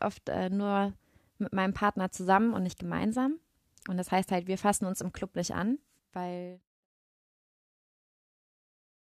oft äh, nur mit meinem Partner zusammen und nicht gemeinsam. Und das heißt halt, wir fassen uns im Club nicht an, weil das schon mal blöd ankam bei Leuten.